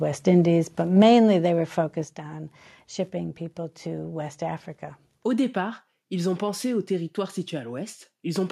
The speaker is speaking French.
West Indies, but mainly they were focused on shipping people to West Africa. Au départ, ils ont pensé aux territoires situés à l'ouest, ils ont